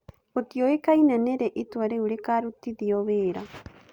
Gũtiũĩkaine nĩ rĩ itua rĩu rĩkarutithio wĩra.